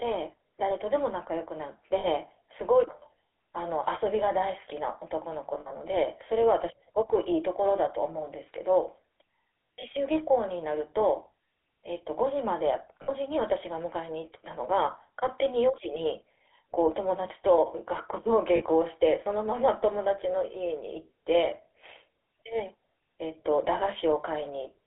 で、誰とでも仲良くなって、すごいあの遊びが大好きな男の子なので、それは私すごくいいところだと思うんですけど、自主下校になると、えっと、5時まで、5時に私が迎えに行ってたのが、勝手に4時に、こう、友達と学校の下校して、そのまま 友達の家に行って、で、えっと、駄菓子を買いに行っ